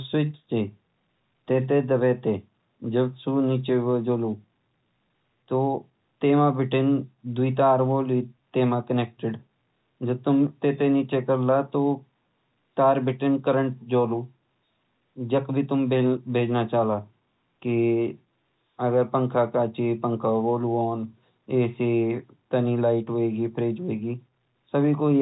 स्विच छ तै थैं दबै तैं जब स्विच नीचे होए जोलु तो तै म बटिन द्वी तार होंद तै म कनेक्टेड जै तुम तै थें नीचे करला तो तार बटिन करंट जोलु जख भी तुम भेजना चाला कि अगर पंखा का छ पंखा होल आॅन एसी तनी लाइट होएगी फ्रिज होएगी सभी को